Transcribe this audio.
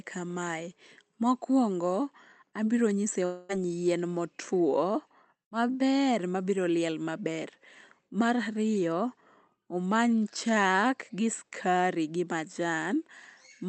kamae, mokwongo, abironyise omany yien motwo maber mabiroliel maber. Mar ariyo omany chak gi skari gi majan.